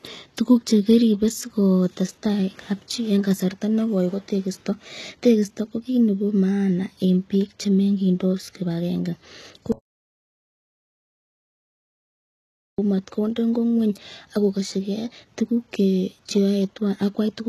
Tukuk chekimine sikotestai kab chii en kasarta nekoi ko tekisto, tekisto ko kiit nebo maana en biik chemengyindos kibakenge, ko motkonde ing'o ngweny ak ko kosyiikee tukuk cheyoe twan ak kwaii tukuk